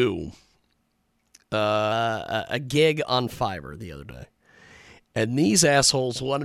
do uh, a gig on Fiverr the other day, and these assholes wanted